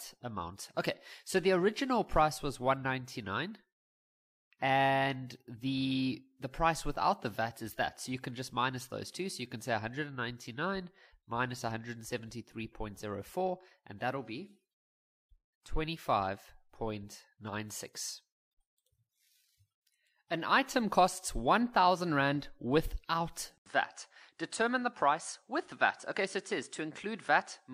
amount. Okay. So the original price was 199 and the the price without the VAT is that. So you can just minus those two. So you can say 199 minus 173.04 and that'll be 25.96. An item costs 1000 Rand without VAT. Determine the price with VAT. Okay, so it says to include VAT,